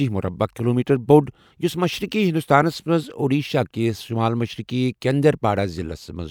مُربعہِ kilometre بوٛڈ یُس مَشرِقی ہِنٛدُستانَس مَنٛز اوڈیٖشہ کِس شُمال مَشرِقی کینٛدرپاڈا ضِلَعہَس منٛز